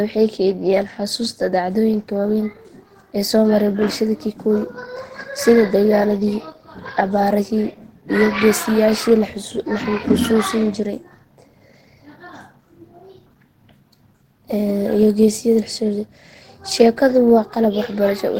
waxay kaydiyaan xasuusta dhacdooyinka waaweyn ee soo maray bulshada kikuyu, sida dagaalladii, abaaraha iyo geesiyaashii la xusuusan jiray. Sheekadu waa qalab waxbarasho